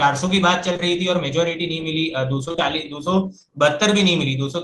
400 की बात चल रही थी और मेजोरिटी नहीं मिली अ, 240 272 भी नहीं मिली